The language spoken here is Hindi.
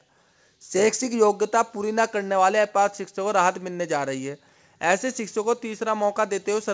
शैक्षिक योग्यता पूरी ना करने वाले अपात्र शिक्षकों को राहत मिलने जा रही है ऐसे शिक्षकों को तीसरा मौका देते हुए